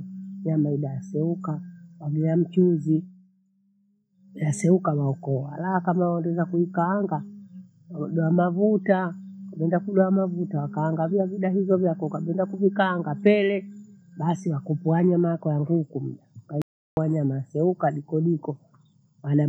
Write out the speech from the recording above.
nyama ida yaseuka wagea mchuzi, yaseuka lukoa. Halaa kama wandeza kuikaanga doa mavuta, nenda kudoa mavuta wakaanga viazi dahizo vyako, kwabinda kuvikaanga pele basi wakupwaa nyama yako ya nguku mla. Ukaikuku wanya naseuka dikodiko